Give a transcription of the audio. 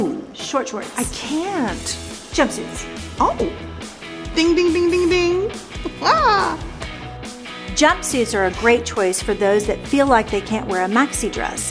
Short shorts. I can't. Jumpsuits. Oh. Ding, ding, ding, ding, ding. ah. Jumpsuits are a great choice for those that feel like they can't wear a maxi dress.